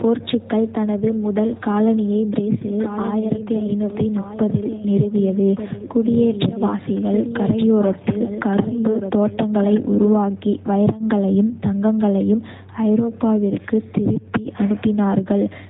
போர்ச்சுகல் தனது முதல் காலனியை பிரேசிலில் இல் நிறுவியது. குடியேற்றவாசிகள் கரையோரத்தில் கரும்பு தோட்டங்களை உருவாக்கி வைரங்களையும் தங்கத்தையும் ஐரோப்பாவிற்கு திருப்பி அனுப்பினார்கள்.